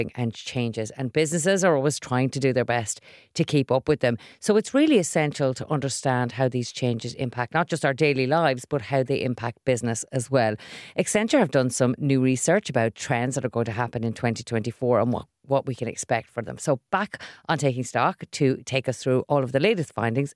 and changes, and businesses are always trying to do their best to keep up with them. So it's really essential to understand how these changes impact not just our daily lives, but how they impact business as well. Accenture have done some new research about trends that are going to happen in 2024 and what what we can expect from them. So, back on Taking Stock to take us through all of the latest findings